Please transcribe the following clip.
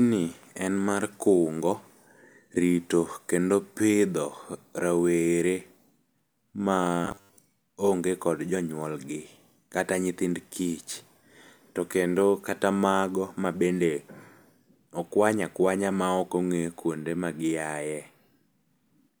en mar kungo rito kendo pidho rawere ma onge kod jonyuolgi kata nyithind kich to kendo kata mago ma bende okwany akwanya ma ok ong'e kuonde ma giae.